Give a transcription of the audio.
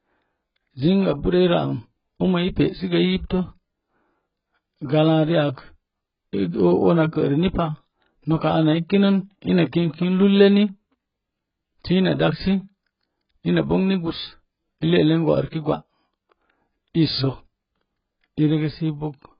zingɓa bureirə am umi ‘pe’ sə gə i yiptə galariak una kərina pa noka ana i kinə noka ana i kinəni ina kingkin lullenisənadaksi bongni gus i le'len go'riki gwa isso i bongni gus